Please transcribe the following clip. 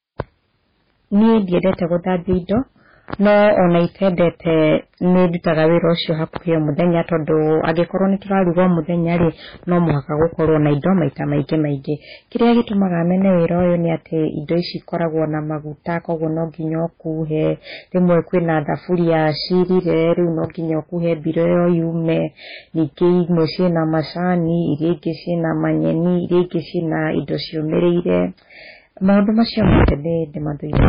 Niĩ ndiendete gũthambia indo, no ona itendete nĩ ndutaga wĩra ũcio hakuhĩ o mũthenya tondũ angĩkorwo nĩ tũraruga o mũthenya, no mũhaka gũkorwo na indo maita maingĩ maingĩ. Kĩrĩa gĩtũmaga mene wĩra ũyũ nĩ indo ici ikoragwo na maguta, koguo no nginya ũkũhe, rĩmwe kwĩna thaburia ĩirire koguo nonginya ĩkuhwo mbiro yume, ningĩ imwe ciĩna macani, manyeni, iria ingĩ ciĩna indo ciũmĩrĩire. maũndũ macio mothe nĩ ndĩmathũire.